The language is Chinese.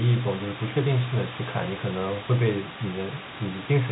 一种就是不确定性的去看，你可能会被你的你的精神就